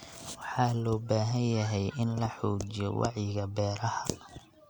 Waxa loo baahan yahay in la xoojiyo wacyiga beeraha.